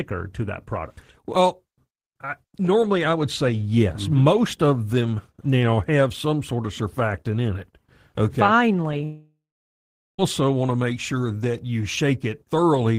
to that product? Well, I, normally I would say yes. Mm-hmm. Most of them now have some sort of surfactant in it. Okay. Finally. also want to make sure that you shake it thoroughly